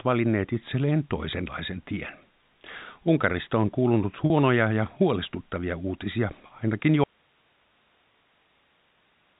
valinneet itselleen toisenlaisen tien. Unkarista on kuulunut huonoja ja huolestuttavia uutisia, ainakin